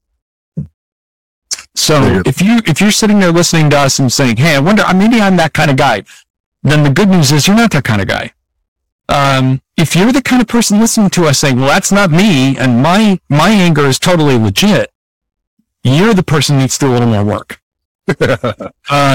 so if you if you're sitting there listening to us and saying, "Hey, I wonder, uh, maybe I'm that kind of guy," then the good news is you're not that kind of guy. Um, if you're the kind of person listening to us saying, "Well, that's not me," and my my anger is totally legit, you're the person needs to do a little more work. um,